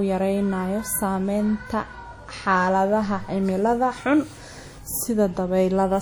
yareynayo saamaynta xaaladaha cimilada xun sida dabaylaha